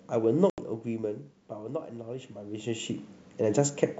I would nod in agreement but I would not acknowledge my relationship and I just kept